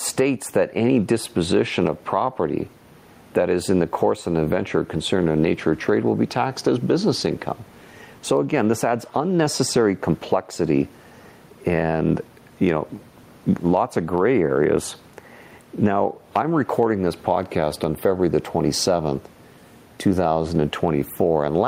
states that any disposition of property that is in the course of an adventure concerned or nature of trade will be taxed as business income. So again, this adds unnecessary complexity and you know lots of gray areas. Now, I'm recording this podcast on February the 27th 2024. And